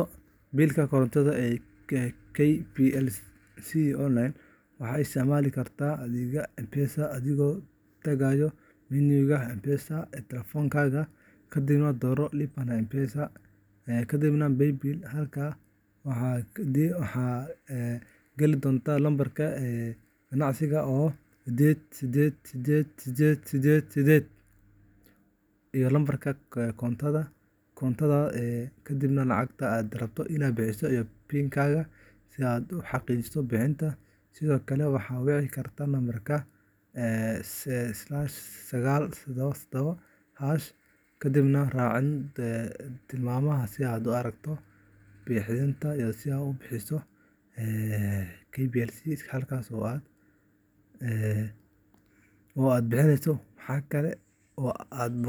biilka korontada ee KPLC online, waxaad isticmaali kartaa adeegga M-Pesada adigoo tagaya menu-ga M-Pesada ee taleefankaaga, kadibna dooro Lipa na M-Pesa, kadibna Paybill. Halkaas waxaad geli doontaa lambarka ganacsiga oo ah 888888 iyo lambarka koontada korontadaada, kadibna lacagta aad rabto inaad bixiso iyo PIN-kaaga si aad u xaqiijiso bixinta. Sidoo kale, waxaad wici kartaa lambarka *977# kadibna raaci tilmaamaha si aad u aragto biilkaaga oo aad u bixiso. Waxa kale oo aad